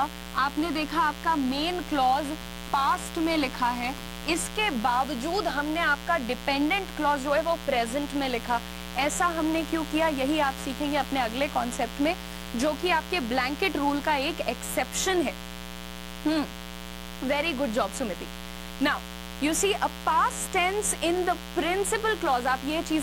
आपने देखा आपका मेन क्लॉज पास्ट में लिखा है इसके बावजूद हमने आपका डिपेंडेंट क्लॉज जो है वो प्रेजेंट में लिखा ऐसा हमने क्यों किया यही आप सीखेंगे अपने अगले कॉन्सेप्ट में जो कि आपके ब्लैंकेट रूल का एक एक्सेप्शन है hmm very good job Sumiti now you see a past tense in the principal clause आप ये